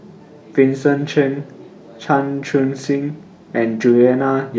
Vincent Cheng Chan Chun Sing and Juliana